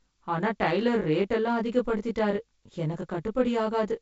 ஆனா tailor rate எல்லாம் அதிகப்படுத்திட்டர். எனக்கு கட்டுபடி ஆகாது